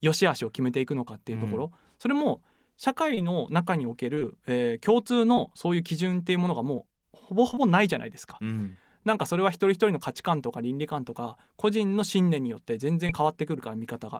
良し悪しを決めていくのかっていうところ、それも社会の中における、えー、共通のそういう基準っていうものがもうほぼほぼないじゃないですか。うん、なんかそれは一人一人の価値観とか倫理観とか個人の信念によって全然変わってくるから見方が。